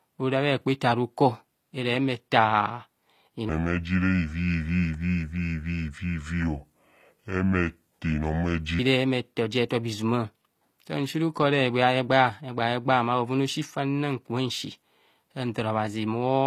bha hekpa eto arukor ere humo etar inomejire ivivivivio vio ehumo etar inomejire ehumetar inomejire etobh izuma sansi rukor egba ho egba ma bhove a'sifana ka nsi san tar obhazi